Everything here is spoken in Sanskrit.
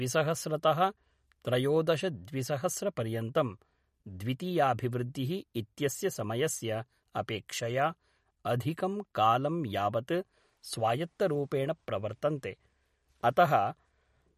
त्रयोदशद्विसहस्रपर्यन्तम् द्वितीयाभिवृद्धिः इत्यस्य समयस्य अपेक्षया अधिकं कालं यावत् स्वायत्तरूपेण प्रवर्तन्ते, अतः